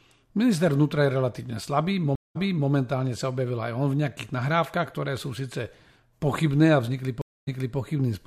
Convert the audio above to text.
Minister vnútra je relatívne slabý, momentálne sa objavil aj on v nejakých nahrávkach, ktoré sú síce pochybné a vznikli pochybným